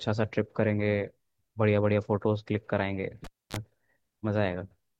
अच्छा सा ट्रिप करेंगे बढ़िया बढ़िया फ़ोटोज़ क्लिक कराएंगे है ना मज़ा आएगा